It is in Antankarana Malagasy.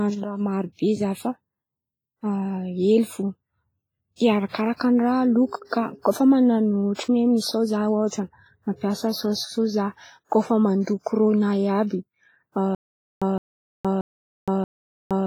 man̈ano raha maro be zah fa hely fo de arakaraka ny raha alokiko kà koa fa man̈ano ôhatra misao mampiasa sôsy soza. Koa fa mandoky rô nay ato